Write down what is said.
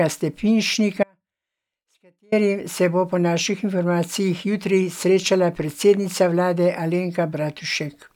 Stepišnika, katerim se bo po naših informacijah jutri srečala predsednica vlade Alenka Bratušek.